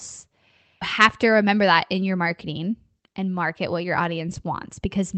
else. have to remember that in your marketing and market what your audience wants because